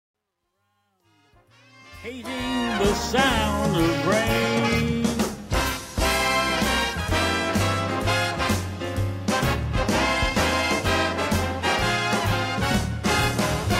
around, hating the sound of rain.